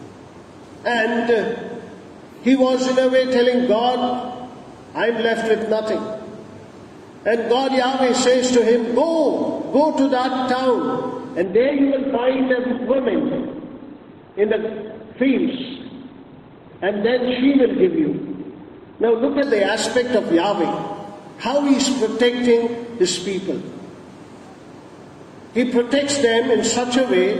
And uh, he was in a way telling God, I'm left with nothing. And God Yahweh says to him, Go, go to that town, and there you will find a woman in the fields, and then she will give you. Now look at the aspect of Yahweh, how he is protecting his people. He protects them in such a way